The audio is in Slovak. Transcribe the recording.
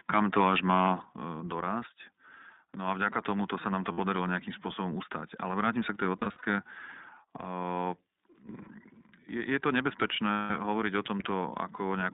kam to až má dorásť. No a vďaka tomu to sa nám to podarilo nejakým spôsobom ustať. Ale vrátim sa k tej otázke je, je to nebezpečné hovoriť o tomto ako o